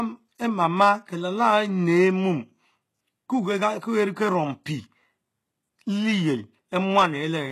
emama kelalah enen mom bue kee ne Kenimpice le-legiel en muan leyele